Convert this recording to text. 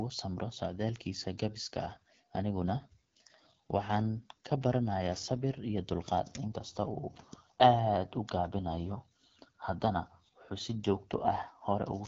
uga samro socdaalkiisa gabiska ah, aniguna waxaan ka baranayaa sabir iyo dulqaad. Inkastoo uu aad u gaabinayo, hadana wuxuu si joogto ah hore ugu